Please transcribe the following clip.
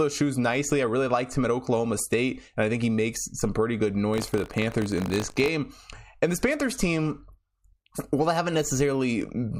those shoes nicely. I really liked him at Oklahoma State, and I think he makes some pretty good noise for the Panthers in this game. And this Panthers team well, they haven't necessarily